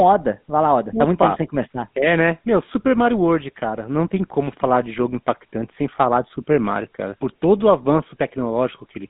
Oda. Vai lá, Oda. Tá muito tempo sem começar. É, né? Meu, Super Mario World, cara. Não tem como falar de jogo impactante sem falar de Super Mario, cara. Por todo o avanço tecnológico que ele